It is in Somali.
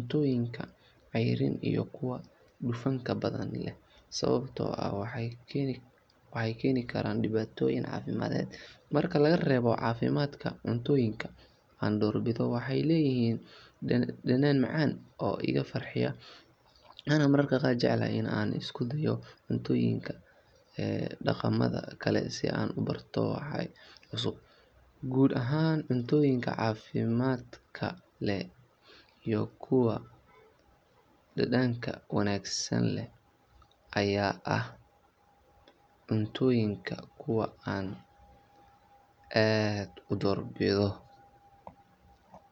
cuntooyinka ceyrinta iyo kuwa dufanta badan leh, sababta oo ah waxeey keeni karaan dibatoyin cafimaaded, marka laga reebo cafimaadka cuntooyinka aan door bido waxeey leeyihiin danaan macaan oo iga farxiya, waxaana mararka qaar jeclahay inaan isku dayo cuntooyinka ee daqamada kale si aan kubarto waxa cusub, guud ahaan cuntooyinka cafimaadka leh iyo kuwa dadanka wanagsan leh ayaa ah cuntooyinka kuwa aan aad udoor bido.